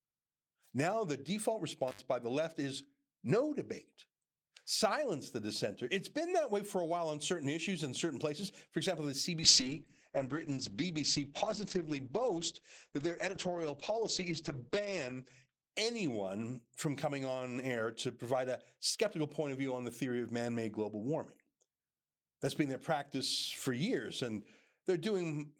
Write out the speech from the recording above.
Now the default response by the left is no debate. Silence the dissenter. It's been that way for a while on certain issues in certain places. For example, the CBC and Britain's BBC positively boast that their editorial policy is to ban anyone from coming on air to provide a skeptical point of view on the theory of man made global warming. That's been their practice for years, and they're doing